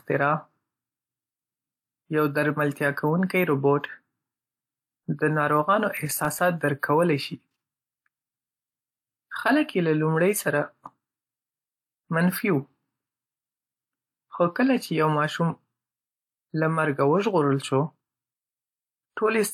اختراع، یو درملتیاکوونکی روبوټ، د ناروغانو احساسات درک کولای شي. خلک یې له لومړي سره منفي و، خو کله چې یو ماشوم له مرګه وژغورل شو، ټولې